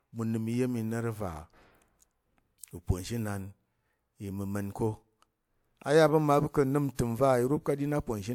ɓu nəm iya̱m noro va uponzhinan i məma̱n ko. A yà pa̱ mmaɓu ka̱ nnəm ntəm va i rup ka aɗin aponzhinan